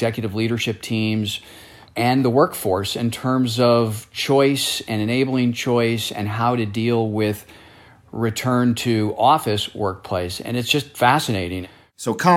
executive leadership teams and the workforce in terms of choice and enabling choice and how to deal with return to office workplace. And it's just fascinating. So, Colin,